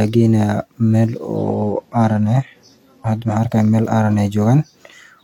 lageyni meel aaran ah